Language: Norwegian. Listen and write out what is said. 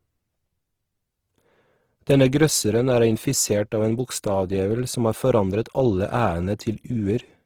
Denne grøsseren er infisert av en bokstavdjevel som har forandret alle "æ"-ene til "u"-er.